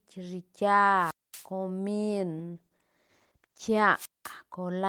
shiitkiash, comin, ptia,